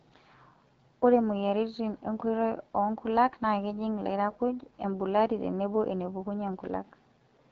Ore moyiaritin enkoitoi oonkulak naa kejing lairakuj, embulati tenebo enepukunye nkulak.